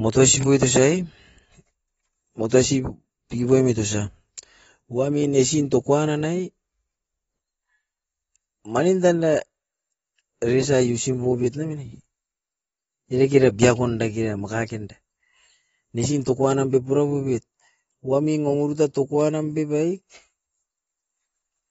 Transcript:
makasi